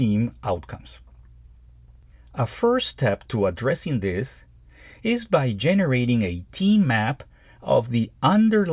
team outcomes. A first step to addressing this is by generating a team map of the underlying